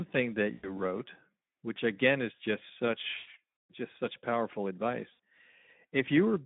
thing that wrote, which again is just such just such powerful advice. If you are